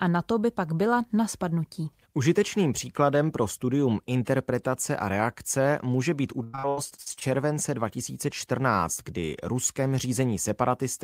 a NATO by pak byla na spadnutí. Užitečným příkladem pro studium interpretace a reakce může být událost z července 2014, kdy ruském řízení separatisté